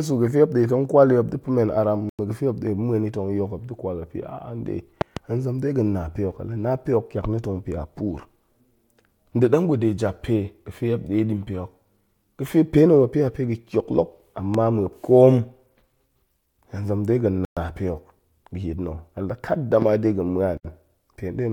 yezu ga̱fe muop ɗe tong kwal i, muop da̱ pa̱men aram ma̱ga̱fe muop tong ma̱en itong yok muop da̱ kwal muop yi aa nɗe, hen zem de ga̱n na pe hok, henla na pe hok, ƙiak na̱ tong pia puur, nda̱ ɗem ga̱de jap pe ga̱fe muop nɗe ɗi npe hok, ga̱fe pe na̱ muop ni a pe ga̱ ƙioklok, ama muop ƙoom, hen zem dega̱n na pe hok ga̱ yit na̱ hen la kat dama de ga̱n ma̱an pe ɗe